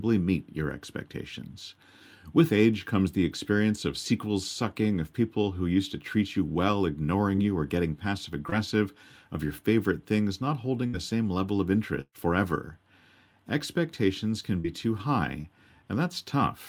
meet your expectations. With age comes the experience of sequels sucking, of people who used to treat you well ignoring you or getting passive aggressive, of your favorite things not holding the same level of interest forever. Expectations can be too high, and that's tough.